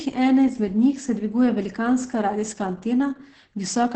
ene izmed njih se dviguje velikanska radijska antena, visoka